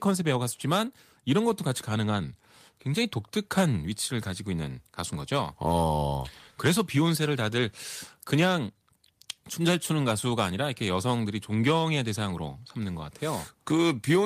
컨셉의 여 가수지만 이런 것도 같이 가능한 굉장히 독특한 위치를 가지고 있는 가수인 거죠. 어. 그래서 비욘세를 다들 그냥 춤잘 추는 가수가 아니라 이렇게 여성들이 존경의 대상으로 삼는 것 같아요. 그